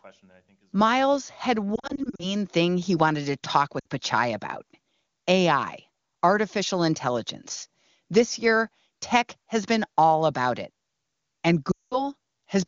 question that I think is. Miles had one main thing he wanted to talk with Pichai about AI, artificial intelligence. This year, tech has been all about it. And Google has